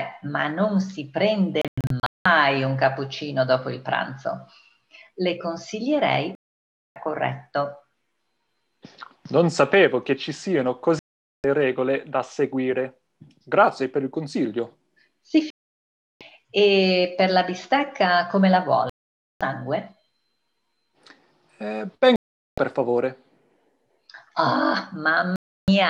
ma non si prende mai un cappuccino dopo il pranzo. Le consiglierei corretto. Non sapevo che ci siano così regole da seguire. Grazie per il consiglio. Si E per la bistecca come la vuole? sangue? Eh, ben per favore. Ah, oh, mamma mia!